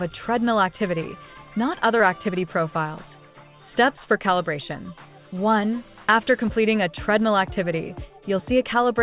a treadmill activity, not other activity profiles. Steps for calibration. 1. After completing a treadmill activity, you'll see a calibrate